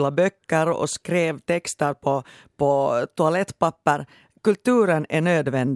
böcker och skrev texter på, på toalettpapper. Kulturen är nödvändig